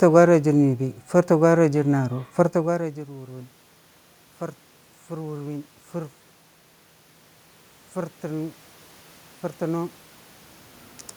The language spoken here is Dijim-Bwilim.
tə gwar a jɨr nyiibii, fʊr tə gwar a jɨr narʊ, fʊr tə gwar a jɨr wurwin, f- fʊr wurwiin, fʊr, fʊr tə nʊ,